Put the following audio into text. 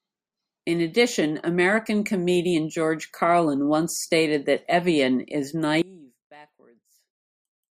In addition, American comedian George Carlin once stated that Evian is spelled "Naive" backwards.